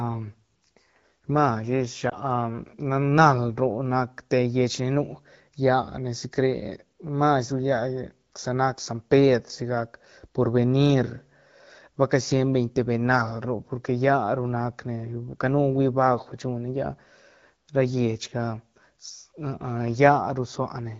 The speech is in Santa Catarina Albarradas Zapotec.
smash ish na- nal roc nac te lleich ni nu lla nesicre mas ru lla- lla sa nac san pedr si gac por benir va casieñ beñ te bee nal roc porque lla ru nacne canu hui bauj shune ya ra lleichga lla ru suane